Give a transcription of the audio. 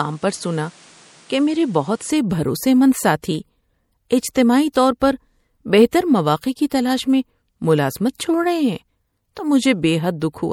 کام پر سنا کہ میرے بہت سے بھروسے مند ساتھی اجتماعی طور پر بہتر مواقع کی تلاش میں ملازمت چھوڑ رہے ہیں تو مجھے بے حد دکھ ہوا۔